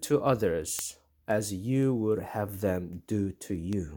to others as you would have them do to you.